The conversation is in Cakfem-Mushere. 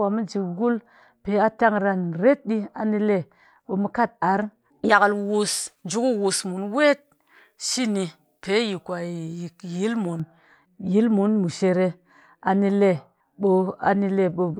wa mu nji wul pe a tangran ret ɗii anile ɓe mu kat arr, yakal wuss njiku wuss mun weet shini pe yi kwe yilmun, yilmun mushere anile ɓe anile ɓe